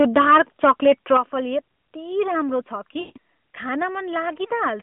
dark chocolate truffle यत्ति राम्रो छ किखान मन लागी त